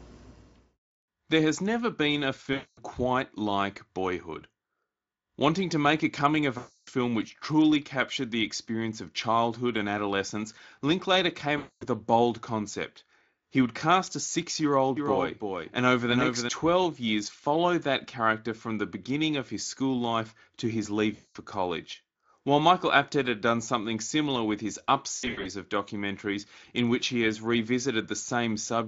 There has never been a film quite like Boyhood. Wanting to make a coming of film which truly captured the experience of childhood and adolescence, Linklater came a bold concept. He would cast a six year old boy, and over the next 12 years follow that character from the beginning of his school life to his leaving for college. While Michael Apted had done something similar with his Up series of documentaries, in which he has revisited the same